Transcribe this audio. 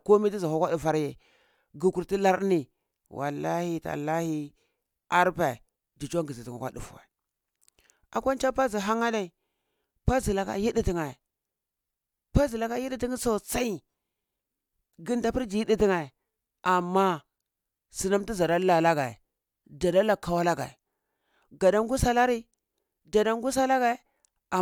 komar tsizi hau akwa dufar ye ga kwurdar nar ini wallahi tallahi arpeh zi tsuwe ngazi taneh akwa dufar weh akwa pasi hang adeh pasi laka yidi tanye pazi laka yidi tinya sossai ngla da apir zi yidi tunye ama su nam ta za da la'a are nage za da la kwai anageh zada ngusi anari zada gusi anaghe